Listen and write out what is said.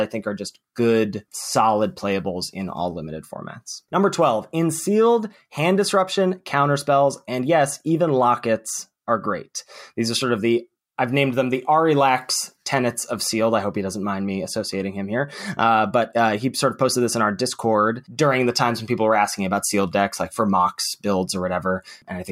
I think are just good, solid playables in all limited formats. Number 12, in sealed, hand disruption, counter spells, and yes, even lockets are great. These are sort of the I've named them the Ari Lax tenets of Sealed. I hope he doesn't mind me associating him here. Uh, but uh, he sort of posted this in our Discord during the times when people were asking about Sealed decks, like for MOCS builds or whatever. And I think